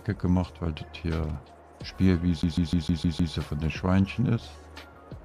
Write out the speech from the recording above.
Hecke gemacht, weil das hier Spielwiese von den Schweinchen ist.